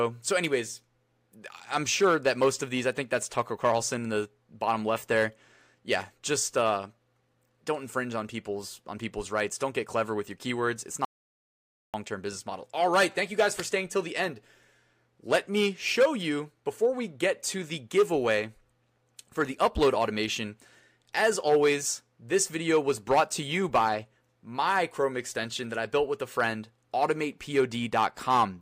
So, anyways, I'm sure that most of these, I think that's Tucker Carlson in the bottom left there. Yeah, just uh, don't infringe on people's on people's rights. Don't get clever with your keywords. It's not long-term business model. All right, thank you guys for staying till the end. Let me show you before we get to the giveaway for the upload automation. As always, this video was brought to you by my Chrome extension that I built with a friend, automatepod.com.